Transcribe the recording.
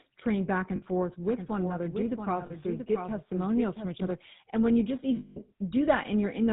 train back and forth with one another, do the processes, get testimonials from each other. And when you just even do that and you're in the